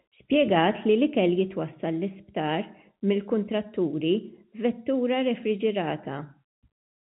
Spjegat li l-ikel jitwassal l-isptar mill-kuntratturi f'vettura refriġirata.